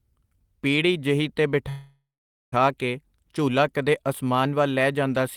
ਪੀੜ੍ਹੀ ਜਿਹੀ ਤੇ ਬਿਠਾ ਕੇ ਝੂਲਾ ਕਦੇ ਅਸਮਾਨ ਵੱਲ ਲੈ ਜਾਂਦਾ